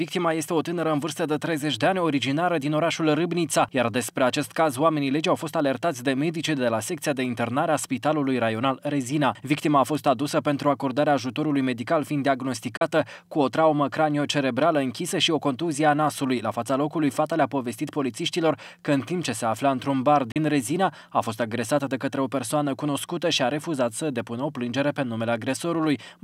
victima este o tânără în vârstă de 30 de ani, originară din orașul Râbnița. Iar despre acest caz, oamenii legii au fost alertați de medici de la secția de internare a Spitalului Raional Rezina. Victima a fost adusă pentru acordarea ajutorului medical, fiind diagnosticată cu o traumă craniocerebrală închisă și o contuzie a nasului. La fața locului, fata le-a povestit polițiștilor că în timp ce se afla într-un bar din Rezina, a fost agresată de către o persoană cunoscută și a refuzat să depună o plângere pe numele agresorului,